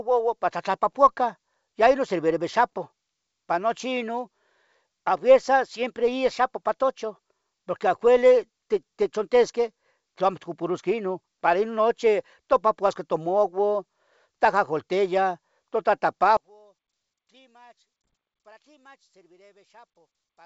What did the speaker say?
para tlahtlapapoacah, ya inun servirevi. xapoh para nochi inun, aviesas siempre i xapo para tochon, porque. tichontisqueh tlomo tocoporusqueh inun, para. inun nochi, tipahpuasque tomouon, tajaholtiyah, totatapahoun. tlin mach, para tlin mach servirevi xapoh, pa